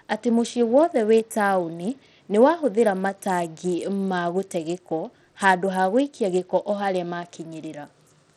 atĩ mũciĩ wothe wĩ taũni, nĩ wahũthĩra matangi ma gũte gĩko, handũ ha gwĩikia gĩko o harĩa makinyĩrĩra.